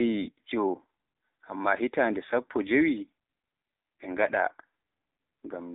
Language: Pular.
seeyi joo, amma hitaande sappo jeewii nɓe ngaɗa ngam